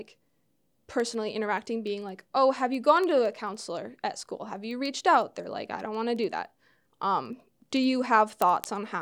like personally interacting being like oh have you gone to a counselor at school have you reached out they're like i don't want to do that um, do you have thoughts on